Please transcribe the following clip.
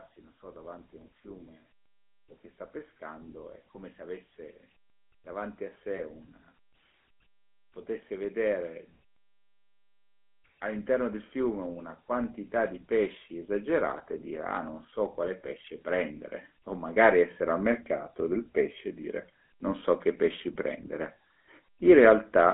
non so, davanti a un fiume o che sta pescando, è come se avesse davanti a sé una potesse vedere all'interno del fiume una quantità di pesci esagerata e dire ah, non so quale pesce prendere o magari essere al mercato del pesce e dire non so che pesci prendere. In realtà